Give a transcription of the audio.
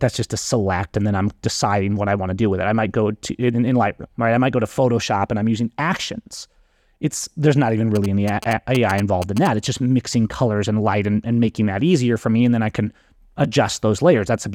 that's just to select, and then I'm deciding what I want to do with it. I might go to in, in Lightroom, right? I might go to Photoshop, and I'm using actions. It's there's not even really any AI involved in that. It's just mixing colors and light and, and making that easier for me, and then I can adjust those layers. That's the